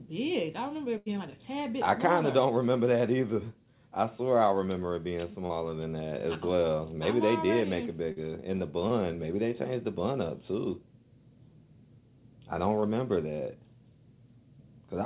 big. I remember it being like a tad bit. I kind of don't remember that either. I swear I remember it being smaller than that as uh-uh. well. Maybe I'm they already. did make it bigger. in the bun, maybe they changed the bun up too. I don't remember that. Cause I